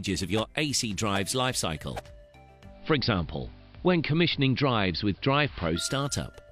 of your AC drive's lifecycle. For example, when commissioning drives with DrivePro Startup.